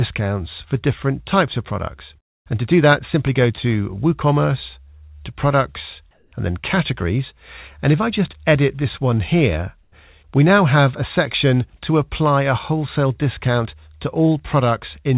discounts for different types of products. And to do that, simply go to WooCommerce, to Products, and then categories. And if I just edit this one here, we now have a section to apply a wholesale discount to all products